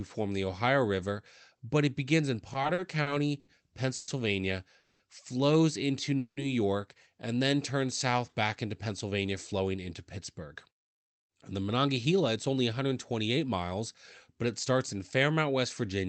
form the Ohio River, but it begins in Potter County, Pennsylvania, flows into New York, and then turns south back into Pennsylvania, flowing into Pittsburgh. And the Monongahela, it's only 128 miles, but it starts in Fairmont, West Virginia,